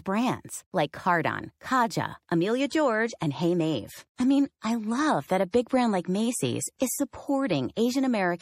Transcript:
brands like Cardon, Kaja, Amelia George, and Hey Mave. I mean, I love that a big brand like Macy's is supporting Asian American